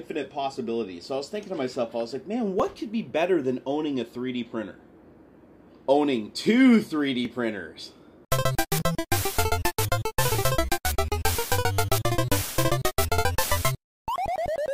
infinite possibilities. So I was thinking to myself, I was like, man, what could be better than owning a 3D printer? Owning two 3D printers.